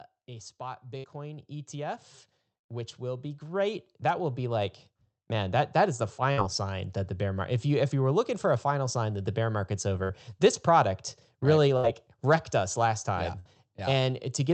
a spot Bitcoin ETF, which will be great. That will be like man, that that is the final sign that the bear market. If you if you were looking for a final sign that the bear market's over, this product really right. like wrecked us last time. Yeah. Yeah. And to get